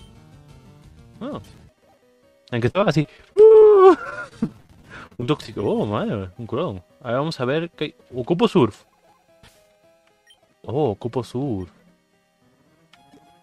Aunque ¿En qué estaba? Así. Uh. un tóxico. Oh, madre, un crow. A ver, vamos a ver. Qué... Ocupo surf. Oh, ocupo surf.